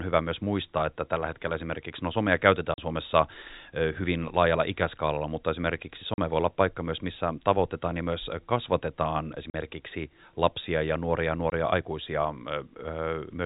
hyvä myös muistaa, että tällä hetkellä esimerkiksi, no somea käytetään Suomessa hyvin laajalla ikäskaalalla, mutta esimerkiksi some voi olla paikka myös, missä tavoitetaan ja myös kasvatetaan esimerkiksi lapsia ja nuoria nuoria aikuisia